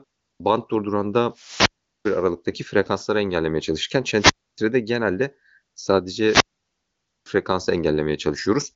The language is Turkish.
Band durduranda aralıktaki frekansları engellemeye çalışırken çentik filtrede genelde sadece frekansı engellemeye çalışıyoruz.